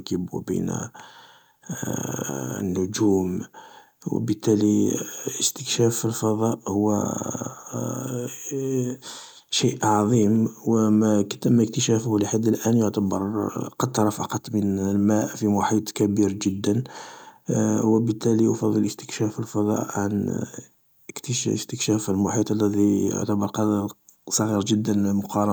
و بين النجوم. و بالتالي استكشاف الفضاء هو شيء عظيم. و ما تم اكتشافه لحد الآن يعتبر قطرة فقط من الماء في محيط كبير جدا، و بالتالي أفضل استكشاف الفضاء عن اكش-اسكتشاف المحيط الذي يعتبر صغيرا جدا